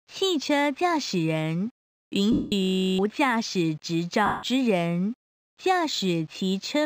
汽车驾驶人允许驾驶执照之人驾驶其车